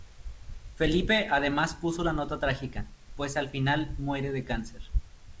Felipe además puso la nota trágica, pues al final muere de cáncer.